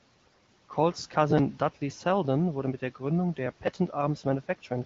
Colts Cousin Dudley Selden wurde mit der Gründung der "Patent Arms Manufacturing